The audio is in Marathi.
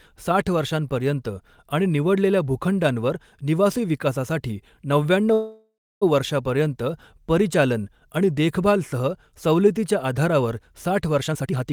साठ वर्षांपर्यंत आणि निवडलेल्या भूखंडांवर निवासी विकासासाठी नव्याण्णऊ वर्षापर्यंत, परिचालन आणि देखभालसह सवलतीच्या आधारावर साठ वर्षांसाठी हाती